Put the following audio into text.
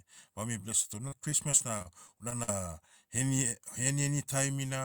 bame bles tona christmas na, unana, henie- heniheni taimina,